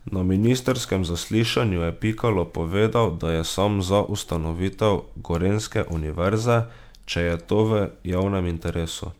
Na ministrskem zaslišanju je Pikalo povedal, da je sam za ustanovitev gorenjske univerze, če je to v javnem interesu.